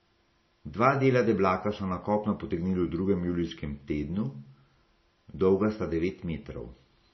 Dva dela deblaka so na kopno potegnili v drugem julijskem tednu, dolga sta devet metrov.